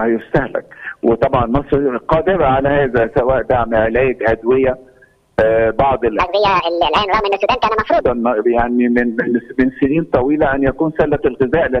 هيستهلك وطبعا مصر قادره على هذا سواء دعم علاج ادويه آه، بعض الاغذيه الان رغم ان السودان كان مفروضا يعني من من سنين طويله ان يكون سله الغذاء